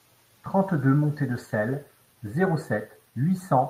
trente-deux montée de Celles, zéro sept, huit cents